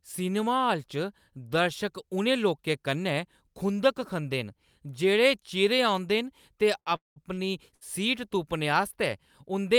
cinema hall च दर्शक उ'नें लोकें कन्नै खुंधक खंदे न जेह्ड़े चिरें औदे न ते अपनी सीट तुप्पने आस्तै उं'दे